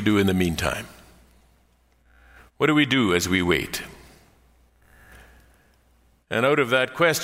do in the meantime? What do we do as we wait? And out of that question